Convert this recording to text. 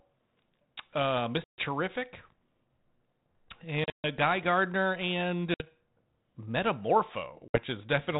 uh, Mr. Terrific, uh, Guy Gardner, and Metamorpho, which is definitely